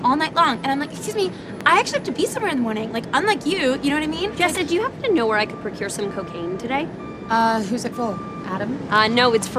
all night long. And I'm like, excuse me, I actually have to be somewhere in the morning. Like, unlike you, you know what I mean? Jessa, like, do you happen to know where I could procure some cocaine today? Uh, who's it for? Adam? Uh, no, it's for